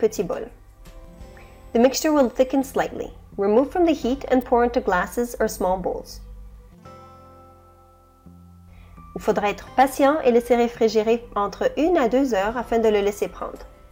petits bols. The mixture will thicken slightly. Remove from the heat and pour into glasses or small bowls. Il faudra être patient et laisser réfrigérer entre 1 à 2 heures afin de le laisser prendre.